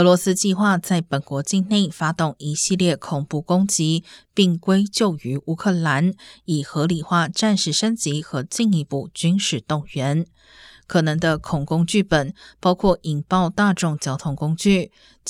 罗斯计划在本国境内发动一系列恐怖攻击，并归咎于乌克兰，以合理化战事升级和进一步军事动员。可能的恐攻剧本包括引爆大众交通工具、